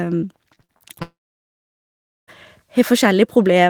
De har forskjellige problemer,